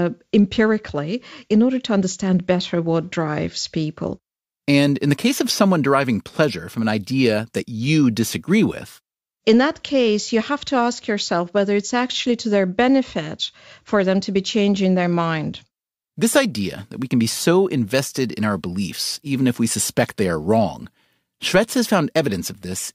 empirically in order to understand better what drives people. And in the case of someone deriving pleasure from an idea that you disagree with, in that case, you have to ask yourself whether it's actually to their benefit for them to be changing their mind. This idea that we can be so invested in our beliefs, even if we suspect they are wrong, Shvets has found evidence of this